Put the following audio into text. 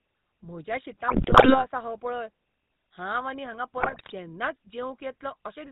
म्हज्या शीतांत जल्लो आसा हो पळय! हांव आनी हांगा परत केन्नाच जेवंक येतलों अशें